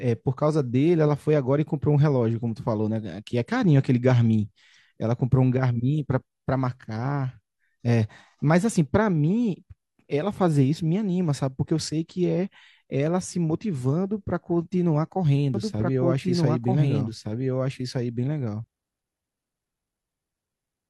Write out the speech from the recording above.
é, por causa dele, ela foi agora e comprou um relógio, como tu falou, né? Que é carinho aquele Garmin. Ela comprou um Garmin para para marcar. É, mas assim, para mim, ela fazer isso me anima, sabe? Porque eu sei que é ela se motivando para continuar correndo, sabe? Eu acho isso aí bem legal.